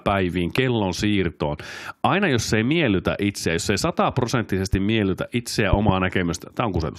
pyhäpäiviin, kellon siirtoon. Aina jos se ei miellytä itseä, jos se ei sataprosenttisesti miellytä itseä omaa näkemystä, tämä on kusetusta.